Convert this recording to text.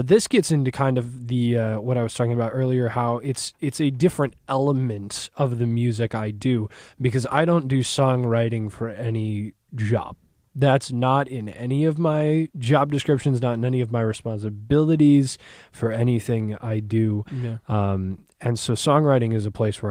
but this gets into kind of the uh, what I was talking about earlier, how it's it's a different element of the music I do because I don't do songwriting for any job that's not in any of my job descriptions, not in any of my responsibilities for anything I do. Yeah. Um, and so songwriting is a place where